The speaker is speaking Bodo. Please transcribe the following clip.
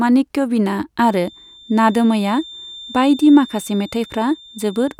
माणिक्यविणा आरो नादमया बायदि माखासे मेथायफ्रा जोबोद